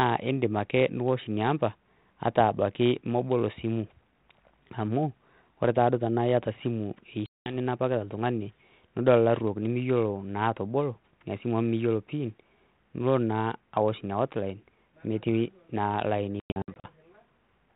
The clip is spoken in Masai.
edim atoshoo Nena amba ata mebolo simu amuu ore tenaa eyaataa esimu ninapita nimiyiolo naa atabolo enasimu amu miyiolo pin nilo awosh ena hotline metii naa laini number